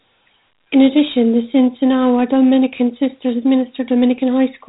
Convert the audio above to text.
In addition, the Sinsinawa Dominican Sisters administer Dominican High